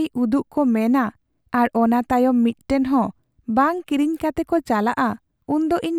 ᱩᱫᱩᱜ ᱠᱚ ᱢᱮᱱᱼᱟ ᱟᱨ ᱚᱱᱟ ᱛᱟᱭᱚᱢ ᱢᱤᱫᱴᱟᱝ ᱦᱚᱸ ᱵᱟᱝ ᱠᱤᱨᱤᱧ ᱠᱟᱛᱮ ᱠᱚ ᱪᱟᱞᱟᱣᱚᱜᱼᱟ, ᱩᱱᱫᱚ ᱤᱧ